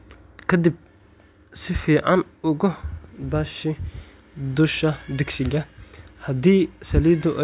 ka dibna si fiican ugu baahi dusha digsiga. Haddii saliiddu